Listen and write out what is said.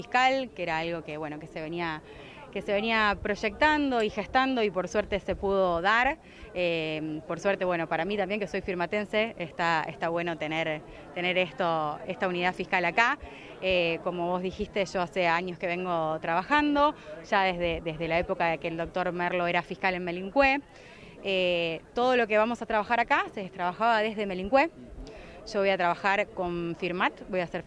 fiscal, que era algo que, bueno, que se venía que se venía proyectando y gestando y por suerte se pudo dar. Eh, por suerte, bueno, para mí también que soy firmatense, está, está bueno tener, tener esto, esta unidad fiscal acá. Eh, como vos dijiste, yo hace años que vengo trabajando, ya desde, desde la época de que el doctor Merlo era fiscal en Melincué. Eh, todo lo que vamos a trabajar acá se trabajaba desde Melincué. Yo voy a trabajar con Firmat, voy a ser